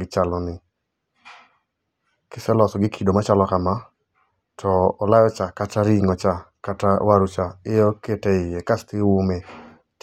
gichaloni. Kiselosogi gi kido machalo kama, to olayo cha kata ring'ocha, kata waru cha, inya keto e iye kasto iume